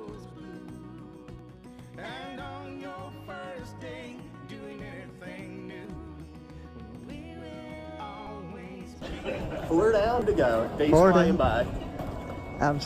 those blue. And on your first day, doing anything new, we will always be. Four down, to go. Days flying by.